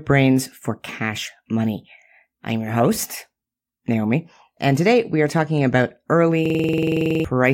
brains for cash money. I'm your host, Naomi, and today we are talking about early